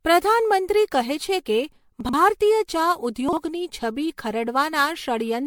પ્રધાનમંત્રી કહે છે કે ભારતીય ચા ઉદ્યોગની છબી ખરડવાના ષડ્યંત્રને